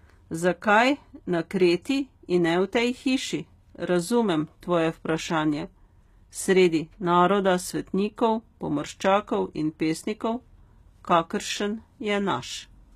Zakaj na Kreti in ne v tej hiši, razumem tvoje vprašanje, sredi naroda svetnikov, pomorščakov in pesnikov, kakršen je naš ...